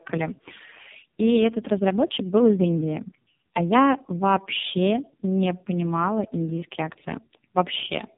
воркали. И этот разработчик был из Индии. А я вообще не понимала индийский акцент. Вообще.